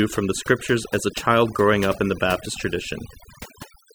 from the scriptures as a child growing up in the Baptist tradition.